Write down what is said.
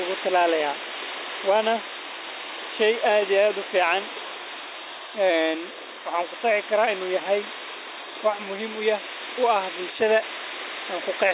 lakutalalay waana sheey aad iyo ufican sidhas daradeed maxan kuqiyasikara inu yahay muhiim dhanka bulshada.